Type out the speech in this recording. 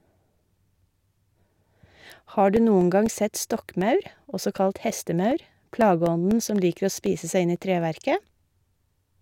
Har du noen gang sett stokkmaur, også kalt hestemaur, plageånden som liker å spise seg inn i treverket?